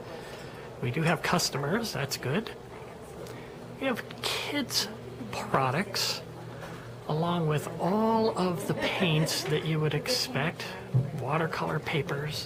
We do have customers, that's good. We have kids' products along with all of the paints that you would expect watercolor papers,